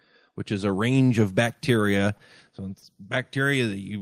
Which is a range of bacteria. So it's bacteria that you